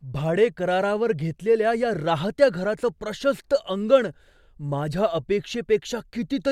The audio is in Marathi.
भाडेकरारावर घेतलेल्या या राहत्या घराचं प्रशस्त अंगण माझ्या अपेक्षेपेक्षा कितीतरी